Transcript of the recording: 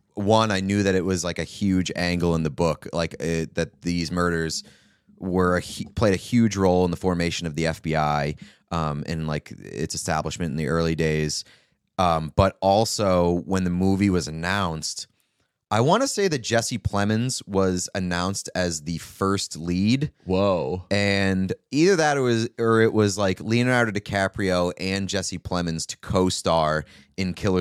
one, I knew that it was like a huge angle in the book, like it, eh, that these murders were a, played a huge role in the formation of the FBI um, and like its establishment in the early days. Um, but also when the movie was announced, I want to say that Jesse Plemons was announced as the first lead. Whoa. And either that it was, or it was like Leonardo DiCaprio and Jesse Plemons to co star in Killers